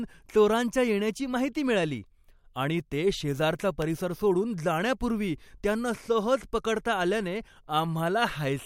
चोरांच्या येण्याची माहिती मिळाली आणि ते शेजारचा परिसर सोडून जाण्यापूर्वी त्यांना सहज पकडता आल्याने आम्हाला हायसे